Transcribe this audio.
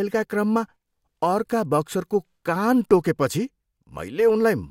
खेलका क्रममा अर्का बक्सरको कान टोकेपछि मैले उनलाई